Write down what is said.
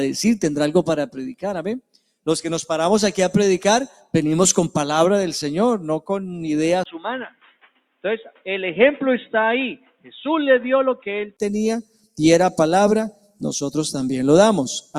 decir, tendrá algo para predicar. Amén. Los que nos paramos aquí a predicar, venimos con palabra del Señor, no con ideas humanas. Entonces, el ejemplo está ahí. Jesús le dio lo que él tenía y era palabra, nosotros también lo damos